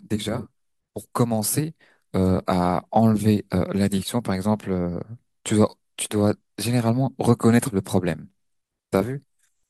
déjà, pour commencer euh, à enlever euh, l'addiction, par exemple, euh, tu dois, tu dois généralement reconnaître le problème. T'as vu?